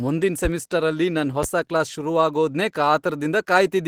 ಮುಂದಿನ್ ಸೆಮಿಸ್ಟರಲ್ಲಿ ನನ್ ಹೊಸ ಕ್ಲಾಸ್ ಶುರುವಾಗೋದ್ನೇ ಕಾತರದಿಂದ ಕಾಯ್ತಿದೀನಿ!